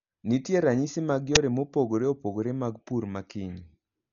Nitie ranyisi mag yore mopogore opogore mag pur ma kiny.